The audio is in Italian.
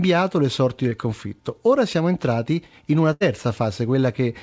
cambiato le sorti del conflitto. Ora siamo entrati in una terza fase, quella che